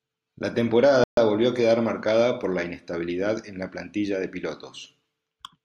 La temporada volvió a quedar marcada por la inestabilidad en la plantilla de pilotos.